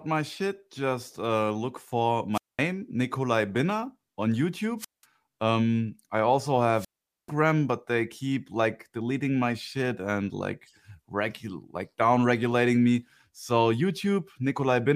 my shit, just uh, look for my name, Nikolai Binner, on YouTube. Um, I also have Instagram, but they keep like deleting my shit and like regu- like down regulating me. So YouTube, Nikolai